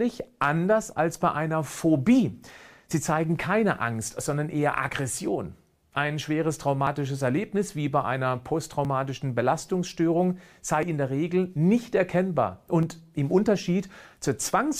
anders als bei einer Phobie. Sie zeigen keine Angst, sondern eher Aggression. Ein schweres traumatisches Erlebnis wie bei einer posttraumatischen Belastungsstörung sei in der Regel nicht erkennbar. Und im Unterschied zur